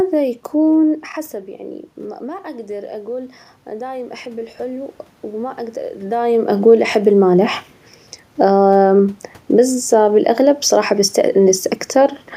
هذا يكون حسب، يعني ما أجدر أجول دايم أحب الحلو وما أجدر دايم أجول أحب المالح، بس بالأغلب صراحة بستأنس أكتر